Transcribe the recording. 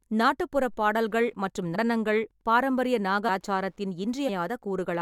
நாட்டுப்புற பாடல்கள் மற்றும் நடனங்கள் பாரம்பரிய நாகா கலாச்சாரத்தின் இன்றியமையாத கூறுகளாகும்.